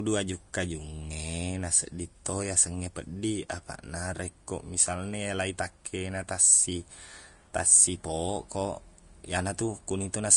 uduq ajuk-kajungnge, nasedding to yasengnge peddiq. Apaqna, rekko misalne iyalai takkena tassi- tassipokok, iyanatu kunitu